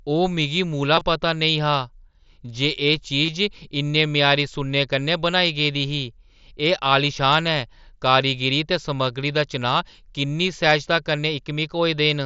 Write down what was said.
ओह्, मिगी मूला पता नेईं हा जे एह् चीज इन्ने म्यारी सुन्ने कन्नै बनाई गेदी ही। एह् आलीशान ऐ, कारीगरी ते समग्गरी दा चनांऽ किन्नी सैह्‌जता कन्नै इकमिक होए दे न।